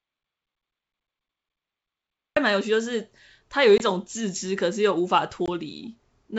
还蛮有趣，就是他有一种自知，可是又无法脱离那